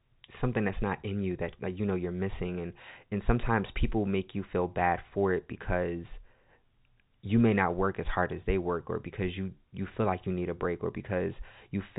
something that's not in you that that you know you're missing and and sometimes people make you feel bad for it because you may not work as hard as they work or because you you feel like you need a break or because you feel